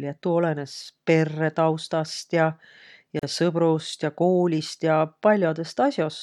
Tuu olõnõs perretaustast ja, ja sõbrust ja koolist ja pall'odõst as'ost.